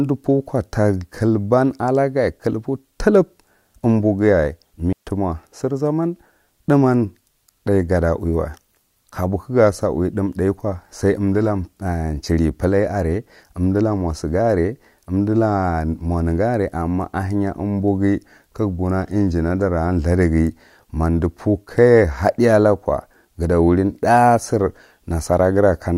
pur klo ta kulban alaga clupo tukub dage umboghi yaye me timo zir zaman, thuman tháh ga da uwiwa kabo ka ga sa uwi thúm tháh kow sai umda la chiri palay are umdi la mo siga are amma ahenye umboghi ka ga bon a enginedan na anthurdighi ma umdi puro kaja hadi algu ko ga ta wurin thá sir nasara gara kanda